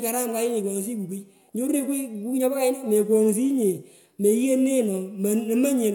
kayini kwaghshiyi kukui nyorunenyi kukui nyopo kayna mekwoghshiyi nye imayighoi ne monomo nye